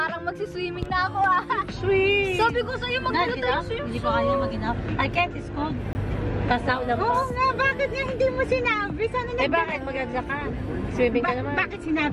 parang magsiswimming na ako ah. Sweet. Sabi ko sa'yo, magkano tayo swimsuit. Hindi ko kaya mag-enough. I can't, it's cold. Pasaw lang Oo nga, bakit nga hindi mo sinabi? Sana Eh, nagda- bakit maganda ka? Swimming ka naman. bakit sinabi